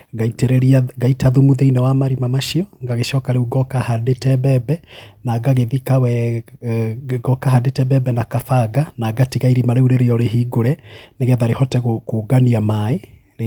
ngaitĩrĩria ngaita thumu thĩiniĩ wa marima macio, ngagĩcoka rĩu ngoka handĩte mbembe na ngagĩthika wega, ngoka handĩte mbembe na kabanga na ngatiga irima rĩu rĩrĩ orĩhingũre nĩgetha rĩhote kũngania maĩ